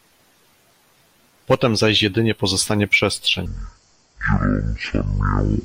"Potem zaś jedynie pozostanie przestrzeń, dzieląca mię